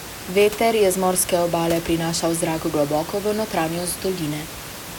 Veter je z morske obale prinašal zrak globoko v notranjost doline.